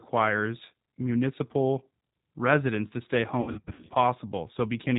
requires municipal residents to stay home as much as possible. So beginning